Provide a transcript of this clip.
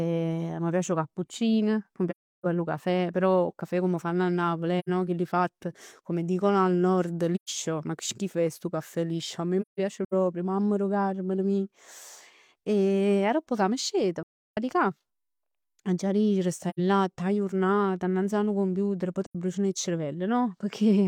M' piace 'o cappuccin, m' bell cafè. Però 'o cafè comm 'o fann a Napl eh, no chill fatt, come dicono al Nord liscio, ma che schif è stu caffè liscio, a me nun m' piac proprj, mamma d' 'o Carmine mij. E aropp ca m' scet faticà, aggia dicere, stai là tutt 'a jurnat annanz 'a nu computer, poi t'abbrucian 'e cerevell no? Pecchè